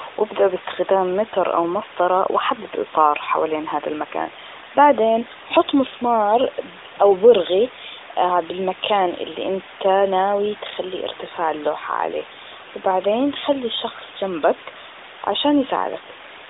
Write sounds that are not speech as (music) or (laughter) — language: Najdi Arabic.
وابدأ باستخدام متر أو مسطرة وحدد الإطار حولين هادا المكان, بعدين حط مسمار ب- أ برغي (hesitation) بالمكان اللي إنت ناوي تخلي إرتافع اللوحة عليه, وبعدين خلي شخص جنبك عشان يساعدك,